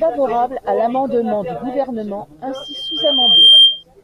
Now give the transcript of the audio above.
favorable à l’amendement du Gouvernement ainsi sous-amendé.